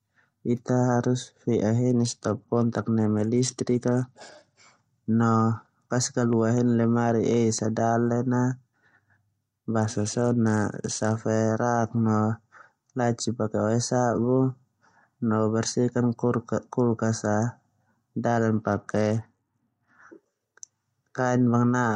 ita harus fe'a heni stip kontak neme listrik no kadi kalua heni lemari es aa dalen a basa so na safe rak no laci pake sabu no bersihkan kulkas a dalen a pake sidi bangna'uk